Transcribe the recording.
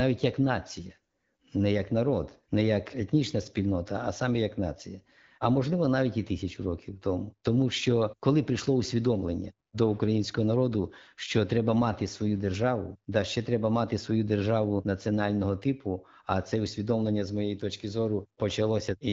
навіть як нація, не як народ, не як етнічна спільнота, а саме як нація а можливо навіть і тисячу років тому, тому що коли прийшло усвідомлення до українського народу, що треба мати свою державу, да ще треба мати свою державу національного типу. А це усвідомлення з моєї точки зору почалося